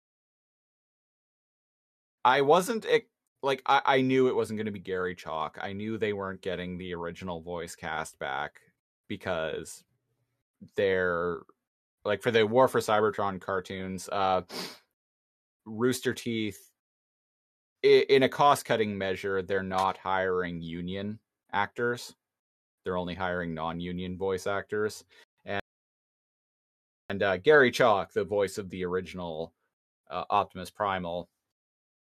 I wasn't. It, like I, I knew it wasn't going to be Gary Chalk. I knew they weren't getting the original voice cast back because they're like for the War for Cybertron cartoons, uh, Rooster Teeth, I- in a cost cutting measure, they're not hiring union actors. They're only hiring non union voice actors. And uh, Gary Chalk, the voice of the original uh, Optimus Primal,